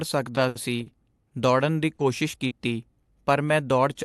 ਸਕਦਾ ਸੀ, ਦੌੜਨ ਦੀ ਕੋਸ਼ਿਸ਼ ਕੀਤੀ ਪਰ ਮੈਂ ਦੌੜ 'ਚ